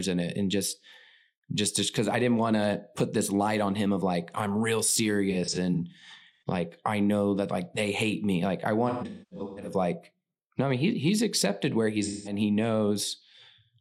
in it and just just just because i didn't want to put this light on him of like i'm real serious and like i know that like they hate me like i wanted to shed the light of like no i mean he, he's accepted where he's he knows